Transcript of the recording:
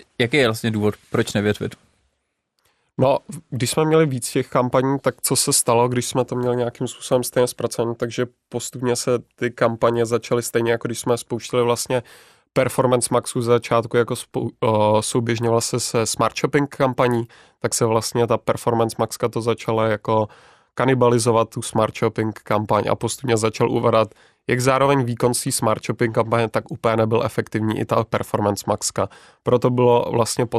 jaký je vlastně důvod, proč nevětvit? No, když jsme měli víc těch kampaní, tak co se stalo, když jsme to měli nějakým způsobem stejně zpracovaný, takže postupně se ty kampaně začaly stejně, jako když jsme spouštili vlastně Performance Maxu z začátku jako spou, o, souběžně vlastně se Smart Shopping kampaní, tak se vlastně ta Performance Maxka to začala jako kanibalizovat tu Smart Shopping kampaň a postupně začal uvadat jak zároveň výkon z smart shopping kampaně tak úplně nebyl efektivní i ta performance maxka. Proto bylo vlastně